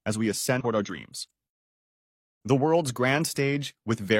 as we ascend toward our dreams. The world's grand stage with